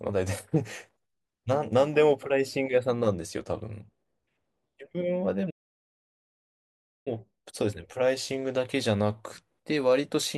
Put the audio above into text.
な、大体。なん、なんでもプライシング屋さんなんですよ、多分。自分はでも、そうですね、プライシングだけじゃなくて、割と新